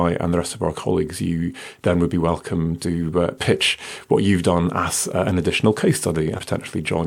I, and the rest of our colleagues, you then would be welcome to uh, pitch what you've done as uh, an additional case study potentially join